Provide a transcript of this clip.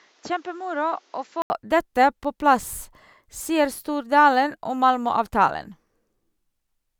Kjempemoro å få dette på plass, sier Stordalen om Malmö-avtalen.